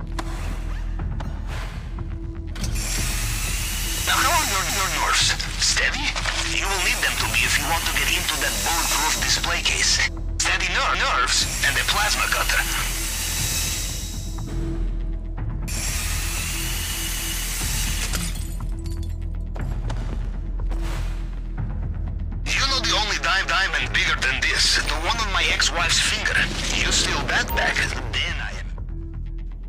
diamond bigger than this. The one on my ex-wife's finger. You steal that back, then I...